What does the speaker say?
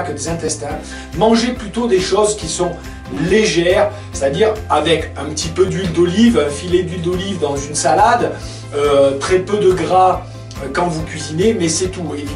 que des intestins. Mangez plutôt des choses qui sont légères, c'est-à-dire avec un petit peu d'huile d'olive, un filet d'huile d'olive dans une salade, euh, très peu de gras euh, quand vous cuisinez, mais c'est tout. Évitez